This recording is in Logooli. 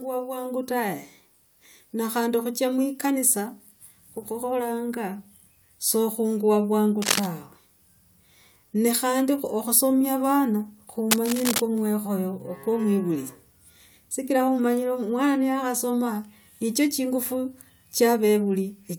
vwangu tae. Ne khandi khucha muikanisa khukhukhalanga syokhungwa vwangu tawe. Ne khandi akhusamia avana khumanyire niko kamwekhoya, kamwevuli sikra khumanyire mwana niyakhasoma nicho chingufu cha avevuli